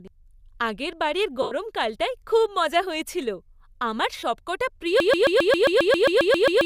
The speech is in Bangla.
আগেরবারের গরমকালটায় খুব মজা হয়েছিল। আমার সবকটা প্রিয়